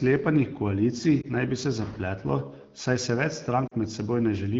sklepanjih koalicij naj bi se zapletlo, saj se več strank med seboj ne želi